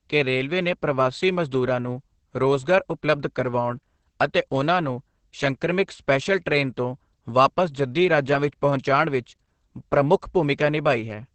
ਕਿ ਰੇਲਵੇ ਨੇ ਪ੍ਰਵਾਸੀ ਮਜ਼ਦੂਰਾਂ ਨੂੰ ਰੋਜ਼ਗਾਰ ਉਪਲਬਧ ਕਰਵਾਉਣ ਅਤੇ ਉਨ੍ਹਾਂ ਨੂੰ ਸ਼ੰਕਰਮਿਕ ਸਪੈਸ਼ਲ ਟ੍ਰੇਨ ਤੋਂ ਵਾਪਸ ਜੱਦੀ ਰਾਜਾਂ ਵਿੱਚ ਪਹੁੰਚਾਉਣ ਵਿੱਚ ਪ੍ਰਮੁੱਖ ਭੂਮਿਕਾ ਨਿਭਾਈ ਹੈ।